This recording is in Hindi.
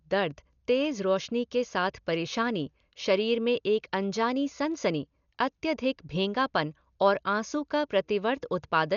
दर्द, तेज रोशनी के साथ परेशानी, शरीर में एक अनजानी सनसनी, अत्यधिक भेंगापन, और आँसू का प्रतिवर्त उत्पादन